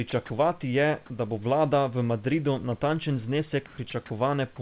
Pričakovati je, da bo vlada v Madridu natančen znesek pričakovane